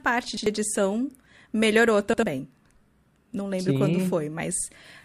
parte de edição, melhorou também. Não lembro Sim. quando foi, mas